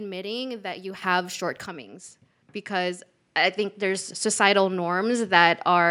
admitting that you have shortcomings because I think there's societal norms that are